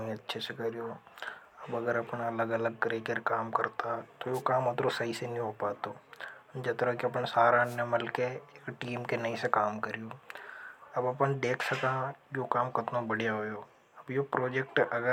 अच्छे से कर रहे है। अब अगर अपन अलग-अलग ग्रेकर काम करता तो यो काम अधरो सही से नहीं हो पातो। जैसा कि अपन सारा ने मलके एक टीम के नई से काम कर रियो। हैं अब अपने देख सका यह काम कतना बढ़िया हुआ है अब यह प्रोजेक्ट अगर